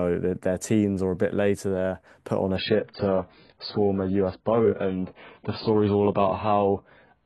know, their, their teens or a bit later, they're put on a ship to swarm a US boat. And the story's all about how,